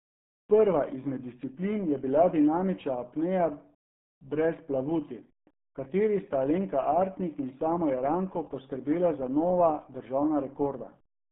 Prva izmed disciplin je bila dinamična apnea brez plavuti, v kateri sta Alenka Artnik in Samo Jeranko poskrbela za nova državna rekorda.